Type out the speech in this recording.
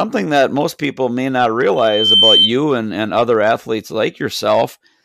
something that most people may not realize about you and, and other athletes like yourself